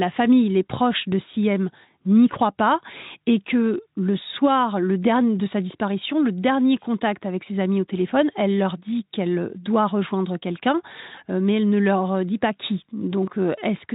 famille, les proches de Siem n'y croit pas et que le soir le dernier de sa disparition, le dernier contact avec ses amis au téléphone, elle leur dit qu'elle doit rejoindre quelqu'un, euh, mais elle ne leur dit pas qui. Donc euh, est-ce que